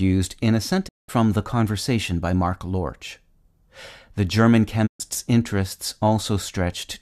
used in a sentence from The Conversation by Mark Lorch. The German chemist's interests also stretched